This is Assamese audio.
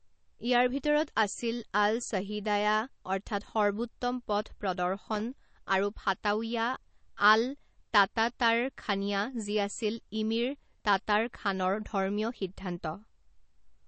ইয়াৰ ভিতৰত আছিল আল সহিদায়া অৰ্থাৎ সৰ্বোত্তম পথ প্ৰদৰ্শন আৰু ফাটাওয়া আল টাটাটাৰখানীয়া যি আছিল ইমিৰ টাটাৰখানৰ ধৰ্মীয় সিদ্ধান্ত।